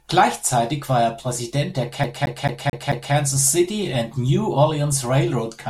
Gleichzeitig war er Präsident der Kansas City and New Orleans Railroad